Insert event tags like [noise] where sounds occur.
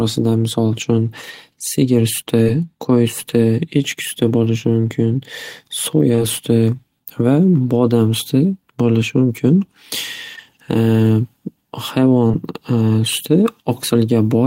orasidan misol uchun sigir suti, qo'y suti, echki suti bo'lishi mumkin. So'ya suti va bodam suti bo'lishi mumkin. [hesitation] Hayvon [hesitation] suti, oqsilga